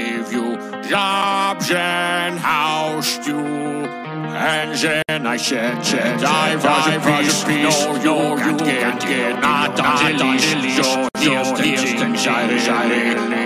gave you jobs and house you. And then I said that I was a beast. No, you can't get in. You're not on the list. So here's ten things I really